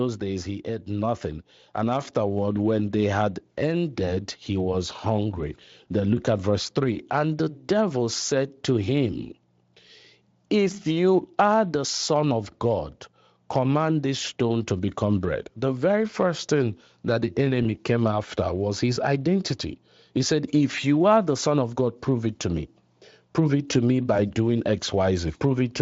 those days he ate nothing. And afterward, when they had ended, he was hungry. Then look at verse 3. And the devil said to him, if you are the Son of God, command this stone to become bread. The very first thing that the enemy came after was his identity. He said, If you are the Son of God, prove it to me. Prove it to me by doing XYZ. Prove it to